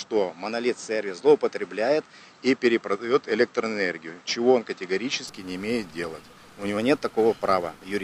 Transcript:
что монолит сервис злоупотребляет и перепродает электроэнергию, чего он категорически не имеет делать. У него нет такого права,